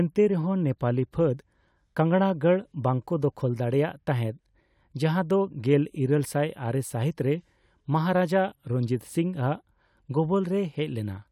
ᱮᱱᱛᱮ ᱨᱮᱦᱚᱸ, ᱱᱮᱯᱟᱞᱤ ᱯᱷᱟᱹᱫ ᱠᱟᱝᱲᱟᱜᱟᱲ ᱵᱟᱝᱠᱚ ᱫᱚᱠᱷᱚᱞ ᱫᱟᱲᱮᱹᱭᱟᱜ ᱛᱟᱦᱮᱸᱫ, ᱡᱟᱦᱟᱸ ᱫᱚ ᱜᱮᱞ ᱤᱨᱟᱹᱞ ᱥᱟᱭ ᱟᱨᱮ ᱥᱟᱹᱦᱤᱛ ᱨᱮ ᱢᱚᱦᱟᱨᱟᱡᱟ ᱨᱚᱧᱡᱤᱛ ᱥᱤᱝᱼᱟᱜ ᱜᱚᱵᱚᱞ ᱨᱮ ᱦᱮᱡᱞᱮᱱᱟ᱾